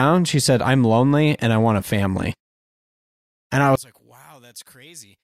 down, she said, I'm lonely and I want a family. And I was like, wow, that's crazy.